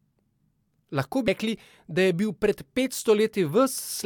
Lahko rekli, da je bil pred petsto leti ves